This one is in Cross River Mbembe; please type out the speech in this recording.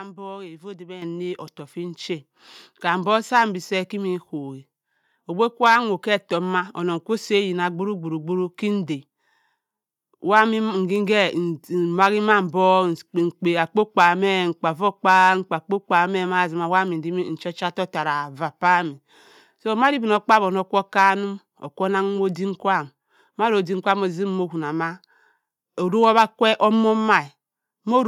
obok-a ova mẹ nna ọttọkh fi cha-aa kam obok kwamm bẹ seẹp kimnokowa ogbu sa nnbhaha mẹ etọmaa onnong kwu osi eyinna bhọ-bhọ-bhro kidaa wa mẹ edemm kẹ me wabui k’odak mmkpa akpo-kp mẹ mkpa avukpa-a akpo kpe mẹ emmi enzima ochi ocha ottokh hara napaam-a so ma di ibinokpabyi onno ko okanum okko nnang odim kwaam mmadi odim kwaam ozuwm owonna mẹ oro owhakẹ ẹmẹma omo chi oro,